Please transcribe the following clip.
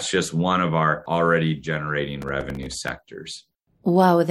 just one of our already generating revenue sectors. Wow,